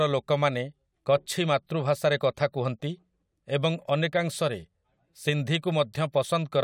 ଲୋକମାନେ କଚ୍ଛି ମାତୃଭାଷାରେ କଥା କୁହନ୍ତି, ଏବଂ ଅନେକାଂଶରେ ସିନ୍ଧିକୁ ମଧ୍ୟ ପସନ୍ଦ